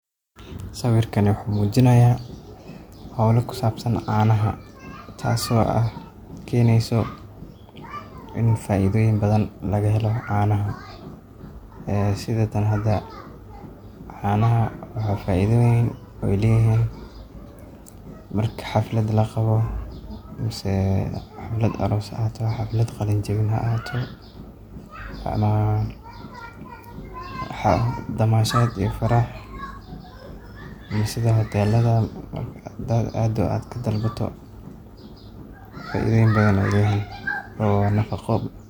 Sawiirkaan wuxuu mujinaaya hoola ku sabsan canaha taas oo keneyso in faidoyin badan laga helo canaha waxeey faidoyin leeyihiin mark xaflad kaqabo danashad iyo faraxad nafaqo